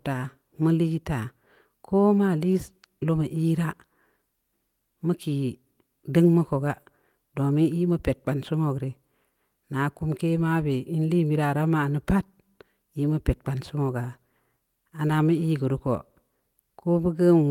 Deung mu ko gaa, domin ii mu pet kpansi wogeu rii, nya kumke mabe, in liin beuraa, ari man deu pat, ii mu pet kpansi woga, ana mu ii geu rii ko, ko beu geu nwum